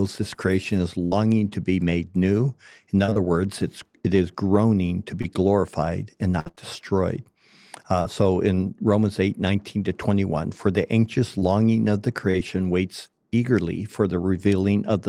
this creation is longing to be made new. In other words, it's, it is groaning to be glorified and not destroyed. Uh, so in Romans 8, 19 to 21, for the anxious longing of the creation waits eagerly for the revealing of the